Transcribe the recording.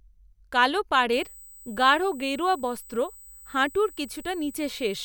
কালো পাড়ের গাঢ়, গেরুয়া বস্ত্র হাঁটুর কিছুটা নীচে, শেষ